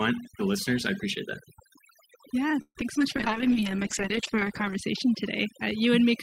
want to the listeners. I appreciate that. Yeah, thanks so much for having me. I'm excited for our conversation today. Uh, you and me could